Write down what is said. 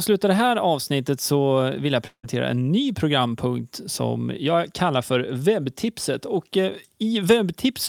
avslutar det här avsnittet så vill jag presentera en ny programpunkt som jag kallar för webbtipset. Och eh, I webbtipset